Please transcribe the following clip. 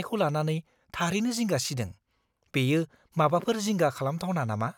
लानानै थारैनो जिंगा सिदों। बेयो माबाफोर जिंगा खालामथावना नामा?